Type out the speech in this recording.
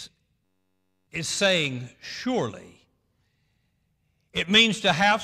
it's saying surely it means to have